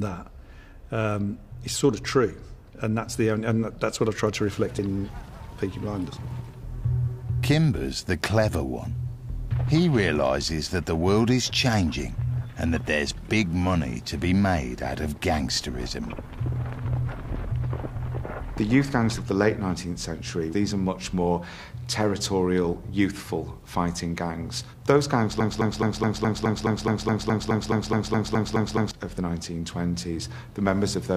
that um, is sort of true, and that's the only, and that's what I've tried to reflect in Peaky Blinders. Kimber's the clever one. He realises that the world is changing and that there's big money to be made out of gangsterism. The youth gangs of the late 19th century, these are much more territorial, youthful fighting gangs. Those gangs of the 1920s. The members of